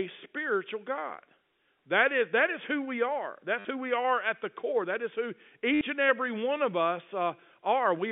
spiritual God. That is, that is who we are. That's who we are at the core. That is who each and every one of us uh, are. We